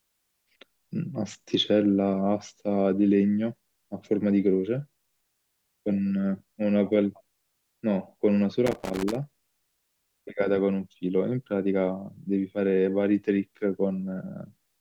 mm, asticella, asta di legno a forma di croce, con una, pal- no, con una sola palla legata con un filo. In pratica devi fare vari trick con eh,